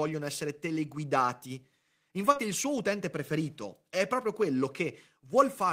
vogliono essere teleguidati. Infatti il suo utente preferito è proprio quello che vuol